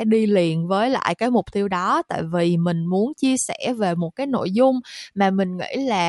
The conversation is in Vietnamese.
đi liền với lại cái mục tiêu đó tại vì mình muốn chia sẻ về một cái nội dung mà mình nghĩ là